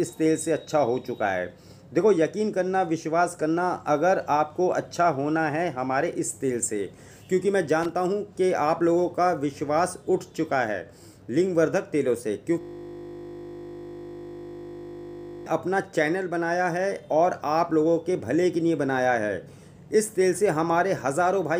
इस तेल से अच्छा हो चुका है देखो यकीन करना विश्वास करना अगर आपको अच्छा होना है हमारे इस तेल से क्योंकि मैं जानता हूँ कि आप लोगों का विश्वास उठ चुका है लिंगवर्धक तेलों से क्योंकि अपना चैनल बनाया है और आप लोगों के भले के लिए बनाया है इस तेल से हमारे हज़ारों भाई